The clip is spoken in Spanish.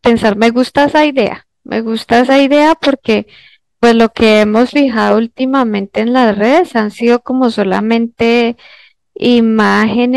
pensar, me gusta esa idea, me gusta esa idea porque pues lo que hemos fijado últimamente en las redes han sido como solamente imágenes